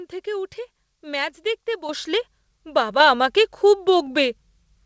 থেকে উঠে ম্যাচ দেখতে বসলে বাবা আমাকে খুব বকবে।